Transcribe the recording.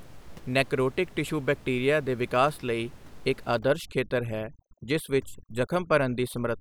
necrotic tissue bacteria ਦੇ ਵਿਕਾਸ ਲਈ ਇੱਕ ਆਦਰਸ਼ ਖੇਤਰ ਹੈ, ਜਿਸ ਵਿੱਚ ਜ਼ਖ਼ਮ ਭਰਨ ਦੀ ਸਮਰੱਥਾ